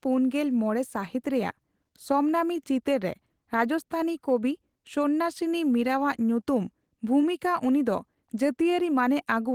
ᱯᱩᱱᱜᱮᱞ ᱢᱚᱲᱮ ᱥᱟᱹᱦᱤᱛ ᱨᱮᱭᱟᱜ ᱥᱚᱢᱱᱟᱢᱤ ᱪᱤᱛᱟᱹᱨ ᱨᱮ ᱨᱟᱡᱚᱥᱛᱷᱟᱱᱤ ᱠᱚᱵᱤᱼᱥᱚᱱᱱᱟᱥᱤᱱᱤ ᱢᱤᱨᱟᱣᱟᱜ ᱧᱩᱛᱩᱢ ᱵᱷᱩᱢᱤᱠᱟ ᱩᱱᱤ ᱫᱚ ᱡᱟᱛᱤᱭᱟᱹᱨᱤ ᱢᱟᱹᱱ ᱮ